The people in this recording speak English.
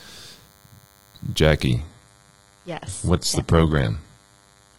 Jackie, Yes. What's the program?